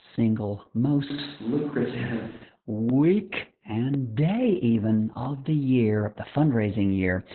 single most lucrative week and day even of the year, the fundraising year.